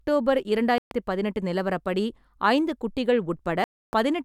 October இரண்டாயிரத்து பதினெட்டு நிலவரப்படி, ஐந்து குட்டிகள் உட்பட பதினெட்டு